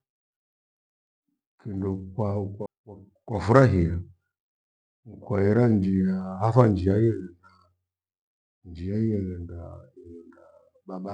kindo kwahu- kwa- kwa- kwafurahia kwaira njia, hathwa njia ire- endaa njia irehenda- irenda